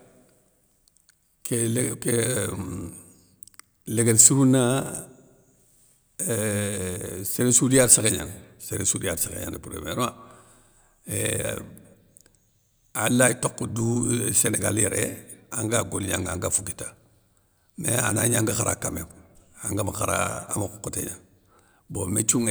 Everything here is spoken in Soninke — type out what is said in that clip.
léguér sourou ne euuh séréssou di arssékhé gnani, séréssou di arssékhé gnani premièrement, éuuh alay tokho dou sénégali yéré anga golignanŋa anga fo kita, mé anagni anga khara ka même, anga ma khara a mokho nkhoté gnani, bon méthiou